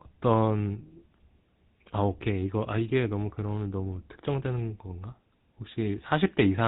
어떤, 아, 오케이. 이거, 아, 이게 너무 그러면 너무 특정되는 건가? 혹시 40대